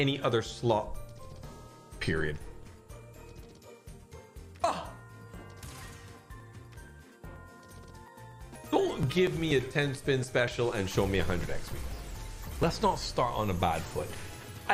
any other slot. Period. Ah! Don't give me a 10 spin special and show me 100 X weeks. Let's not start on a bad foot. I